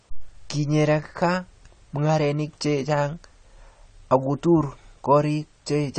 kinyeraka mung'arenik che chang' akutur koriik che